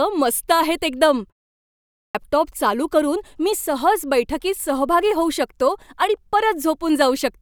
मस्त आहेत एकदम. लॅपटॉप चालू करून मी सहज बैठकीत सहभागी होऊ शकतो आणि परत झोपून जाऊ